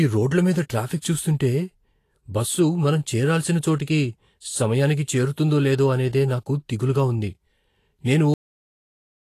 రోడ్ల మీద ట్రాఫిక్ చూస్తుంటే, బస్సు మనం చేరాల్సిన చోటుకి సమయానికి చేరుతుందో లేదో అనేదే నాకు దిగులుగా ఉంది. నేను